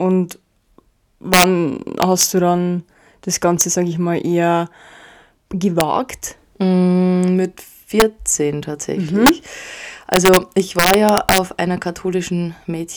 und wann hast du dann das Ganze, sage ich mal, eher gewagt? Mm, mit 14 tatsächlich. Mhm. Also ich war ja auf einer katholischen